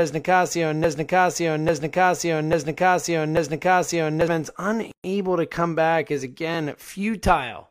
offense unable to come back is again futile